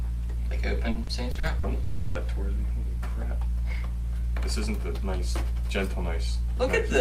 Like open Saints Row? Don't that toward me. Holy crap. This isn't the nice, gentle nice. Look knife. at